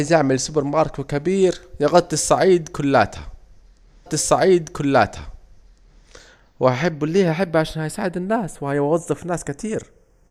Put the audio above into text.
عايز اعمل سوبر ماركو كبير يغطي الصعيد كلاتها، وهحبه ليه عشان هيساعد ناس ويوظفو ناس كتير